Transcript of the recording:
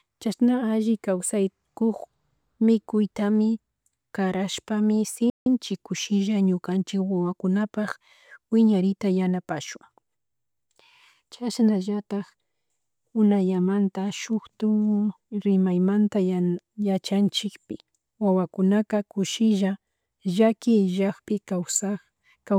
chashna alli kawsak kuk mikuytami karashpa sinchin kushilla wawakunapak wiñarita yanapashun, chasnallatak unayanata shuta rimayamata yachanchikpi wawakuna kushilla llaki illapi kawsak